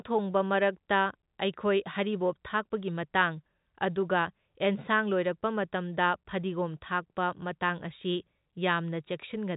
ꯊꯣꯡꯕ ꯃꯔꯛꯇ ꯑꯩꯈꯣꯏ ꯍꯩꯔꯤꯕꯣꯞ ꯊꯥꯛꯄꯒꯤ ꯃꯇꯥꯡ, ꯑꯗꯨꯒ ꯑꯦꯟꯁꯥꯡ ꯂꯣꯏꯔꯛꯄ ꯃꯇꯝꯗ ꯐꯗꯤꯒꯣꯝ ꯊꯥꯛꯄ ꯃꯇꯥꯡ ꯑꯁꯤ ꯌꯥꯝꯅ ꯆꯦꯛꯁꯤꯟꯒꯗꯕꯅꯤ꯫